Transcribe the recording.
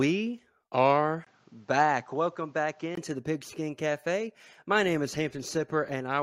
we are back. Welcome back into the Pigskin Cafe. My name is Hampton Sipper, and I